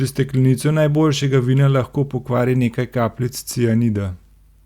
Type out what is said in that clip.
steklenico najboljšega vina lahko pokvari nekaj kapljic cianida.